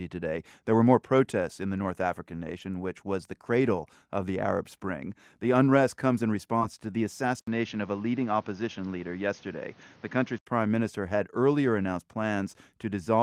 today. There were more protests in the North African nation, which was the cradle of the Arab Spring. The unrest comes in response to the assassination of a leading opposition leader yesterday. The country's prime minister had earlier announced plans to dissolve